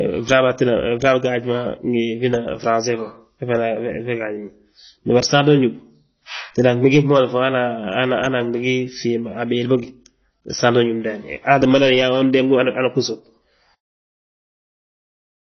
Frabaa ttinan, frab gaaji ma, ngi fina franse fo, fe fana fe gaaji ma. Iyoo, bari gsaanti ma ñóbu, tita a fnɓigi fmoon fo hana a gɓigi fhii ma a béedi bógi, gsaanti ma ñób ndaani, aa tti mada yaa undeem gi hanu ugí sów iyoo.